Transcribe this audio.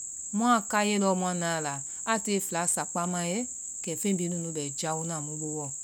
mua kaiyee lɔɔ, mua nae a la a tee fɛla, sakpa mae, kɛ feŋ bihi nunu bɛ jaona mu booɔ.